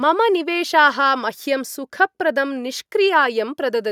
मम निवेशाः मह्यं सुखप्रदं निष्क्रियायं प्रददति।